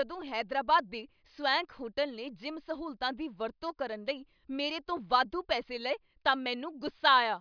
ਜਦੋਂ ਹੈਦਰਾਬਾਦ ਦੇ swank hotel ਨੇ ਜਿਮ ਸਹੂਲਤਾਂ ਦੀ ਵਰਤੋਂ ਕਰਨ ਲਈ ਮੇਰੇ ਤੋਂ ਵਾਧੂ ਪੈਸੇ ਲਏ ਤਾਂ ਮੈਨੂੰ ਗੁੱਸਾ ਆਇਆ।